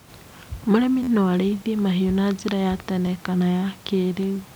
Mũrĩmi no arĩithie mahiũ na njĩra ya tene kana ya kĩrĩu.